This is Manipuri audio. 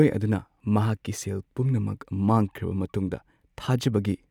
ꯑꯗꯨꯅ ꯃꯍꯥꯛꯀꯤ ꯁꯦꯜ ꯄꯨꯝꯅꯃꯛ ꯃꯥꯡꯈ꯭ꯔꯕ ꯃꯇꯨꯡꯗ ꯊꯥꯖꯕꯒꯤ